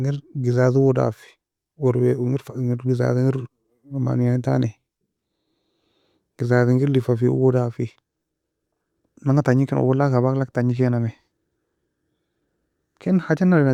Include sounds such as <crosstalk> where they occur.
engir زجاج owo dafi wer wer engir زجاج engir <hesitation> menia entan <hesitation> زجاج engir lifa fe owo dafi. Manga tagni kan اول lak abak lak tagni kenami ken حاجة naliana